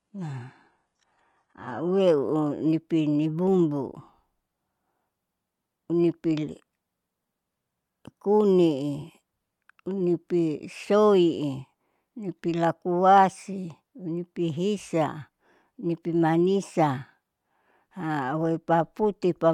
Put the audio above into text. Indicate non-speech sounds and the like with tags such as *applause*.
aueunipin nibumbu, nipin ikuni'i, nipisoi'i, nipin lakoasi, nipihisa, nipimanisa. *hesitation* ahoipaputi